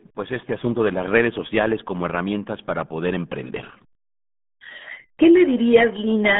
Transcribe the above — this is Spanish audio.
pues, este asunto de las redes sociales como herramientas para poder emprender. ¿Qué le dirías, Lina,